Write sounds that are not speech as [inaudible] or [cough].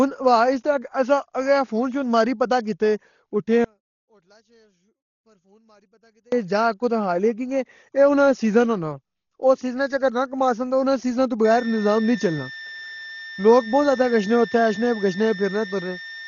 ہن ہوا اِس طرح کہ اساں اگلے ناں فون شون ماری پتہ کیتے اٹھے آں ہوٹلاں اچ پر فون ماری پتہ کیتے اِس جگہ کتھاں [unintelligible] اے اناں نہ سیزن ہونا۔ او سیزناں اچ اگر نا کما سن تہ اوناں نہ سیزناں توں بغیر نظام نی چلنا۔ لوگ بہت زیادہ گشنے اوتھے اشنے گشنے پھرنے ترنے۔